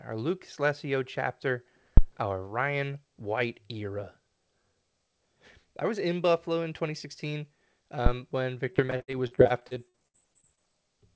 our Luke Lessio chapter, our Ryan White era. I was in Buffalo in 2016 um, when Victor Mete was drafted.